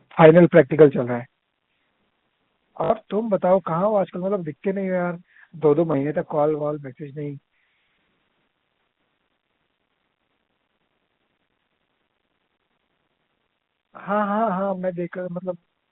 final practical चल रहा है और तुम बताओ कहाँ हो आजकल मतलब दिखते नहीं हो यार दो दो महीने तक कॉल वॉल मैसेज नहीं हाँ हाँ हाँ मैं देखा मतलब